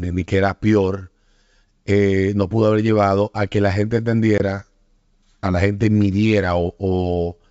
que era peor, eh, no pudo haber llevado a que la gente entendiera, a la gente midiera o,